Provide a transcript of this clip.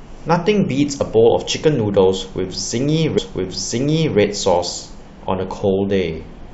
nothing beats A bowl of Chicken Noodles with Zingy Red Sauce on A cold day